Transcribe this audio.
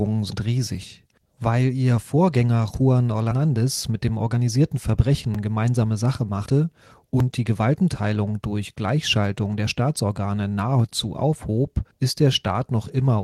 sind riesig. Weil ihr Vorgänger Juan Orlando Hernández mit dem organisierten Verbrechen gemeinsame Sache machte und die Gewaltenteilung durch Gleichschaltung der Staatsorgane nahezu aufhob, ist der Staat noch immer